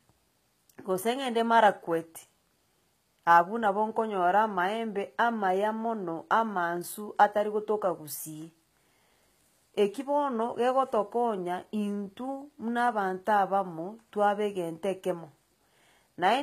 gose ng'ende marakwet, abwo nabo nkonyora amaembe, amaya mono, amaansu atarigotoka gusii. Eki bono gegotokonya intwe muna abanto abamo twaba egento ekemo, naende